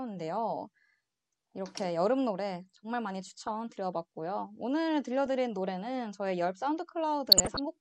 틀었는데요. 이렇게 여름 노래 정말 많이 추천드려봤고요. 오늘 들려드린 노래는 저의 열 사운드 클라우드에 선곡표